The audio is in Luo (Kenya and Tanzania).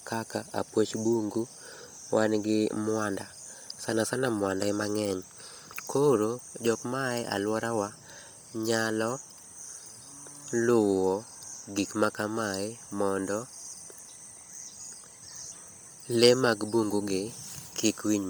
kaka apwoch bungu, wan gi mwanda. Sana sana mwanda ema ng'eny. Koro jok maa e alworawa nyalo luwo gik makamae mondo lee mag bungugi kik winj